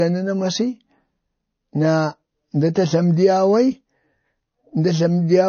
nan namasi na mda ta tlamədiya awai, mda tlamədi ya